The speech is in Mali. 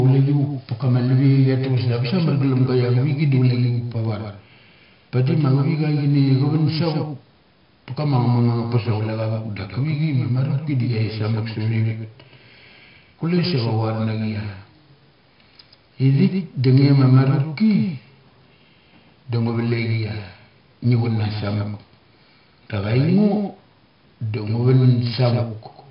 ma chulechi vukpakama alive chi ataves da bes ia marglumga ia chavichi da chu chulechi vuk pavari padi ma chivicha chani chavunsa vuk pakama ngamunganga pes da chule cha vuk dak kivichu ma marupki di chiait sa ve muk sum mani chailatki. Kule sa cha varna chia ia ithik da ngema marupki, da ngu valek ia ngi chut na sa muk da aingo do ngu vun sa muk